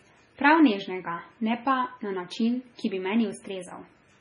Prav nežnega, ne pa na način, ki bi meni ustrezal.